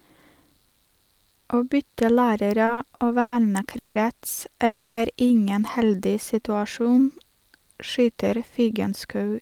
Å bytte lærere og vennekrets er ingen heldig situasjon, skyter Figenschou